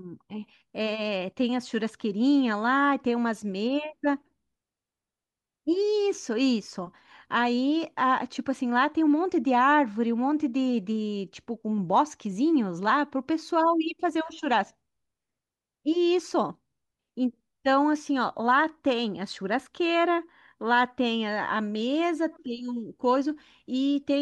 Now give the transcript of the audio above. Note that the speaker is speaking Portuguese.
é, é, tem as churrasqueirinhas lá, tem umas mesas. Isso, isso. Aí, a- tipo assim, lá tem um monte de árvore, um monte de, de tipo, com bosquezinhos lá para o pessoal ir fazer um churrasco. Isso. Então, assim, ó, lá tem a churrasqueira, lá tem a, a mesa, tem um coisa, e tem,